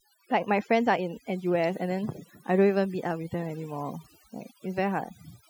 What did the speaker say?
like my friends are in N_U_S and then I don't even meet up with them anymore like it's very hard